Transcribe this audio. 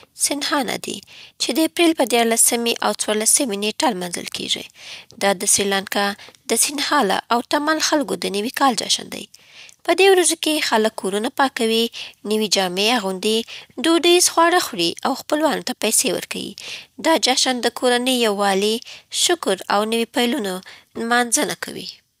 سنهنه دی، چې د اپرېل په ديارلسمې او څوارلسمې نېټه لمانځل کېږي. دا د سریلانکا د سینهاله او تامل خلکو د نوي کال جشن دی. په دې ورځو کې خلک کورونه پاکوي، نوې جامې اغوندي، دودیز خواړه خوري، او خپلوانو ته پیسې ورکوي. دا جشن د کورنۍ یووالي، شکر او نوي پیلونو نمانځنه کوي.